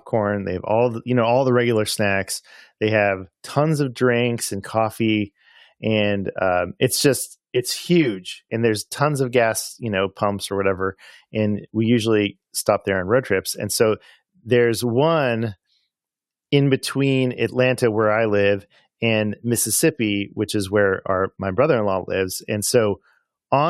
popcorn. They have all the, you know all the regular snacks. They have tons of drinks and coffee, and um, it's just it's huge and there's tons of gas you know pumps or whatever and we usually stop there on road trips and so there's one in between atlanta where i live and mississippi which is where our my brother-in-law lives and so on